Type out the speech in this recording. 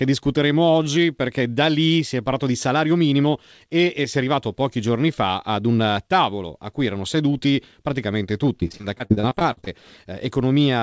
discuteremo oggi, perché da lì si è parlato di salario minimo e, e si è arrivato pochi giorni fa ad un tavolo a cui erano seduti praticamente tutti, sindacati da una parte, eh, economia